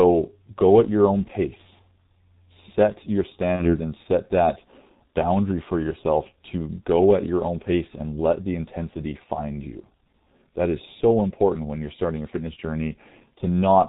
So go at your own pace. Set your standard and set that boundary for yourself to go at your own pace and let the intensity find you. That is so important when you're starting your fitness journey to not